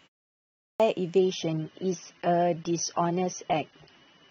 fare evasion is A dishonest act